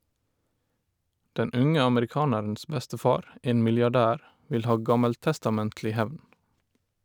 Den unge amerikanerens bestefar, en milliardær , vil ha gammeltestamentlig hevn.